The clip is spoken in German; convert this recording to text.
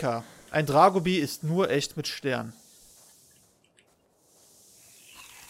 ein Dragobi ist nur echt mit Stern.